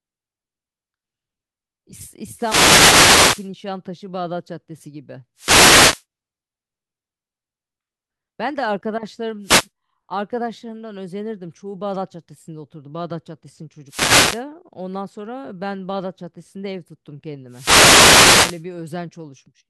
İs- İstanbul'un o zamanki Nişantaşı Bağdat Caddesi gibi. Ben de arkadaşlarım arkadaşlarımdan özenirdim. Çoğu Bağdat Caddesi'nde oturdu. Bağdat Caddesi'nin çocuklarıydı. Ondan sonra ben Bağdat Caddesi'nde ev tuttum kendime. Öyle bir özenç oluşmuş